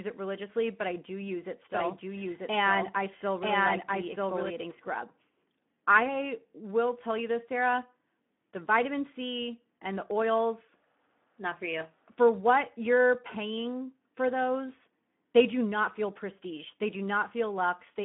it religiously, but I do use it still. And I still really like the exfoliating scrub. I will tell you this, Sarah. The vitamin C and the oils. Not for you. For what you're paying for those, they do not feel prestige. They do not feel luxe.